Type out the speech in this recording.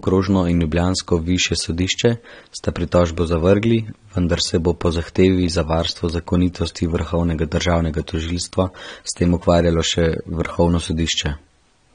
okrožno in ljubljansko višje sodišče sta pritožbo zavrgli, vendar se bo po zahtevi za varstvo zakonitosti vrhovnega državnega tožilstva s tem ukvarjalo še vrhovno sodišče.